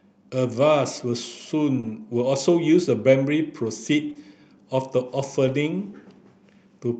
avast will soon will also use the primary proceed of the offering to